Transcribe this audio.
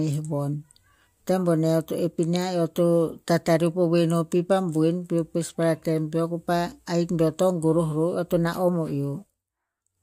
meh von. Tem boneh eo to epinia eo to tatareop ovoe no pi pa boen peo pespara tem peo ko pa, ahik beo to goroh roh eo to na'om o eo.